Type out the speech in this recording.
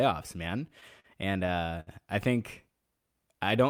playoffs, man, and uh, I think I don't